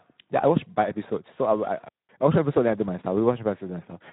ya I watch by episode so I would I I I watch one episode then I do my stuff we watch one episode then I do my stuff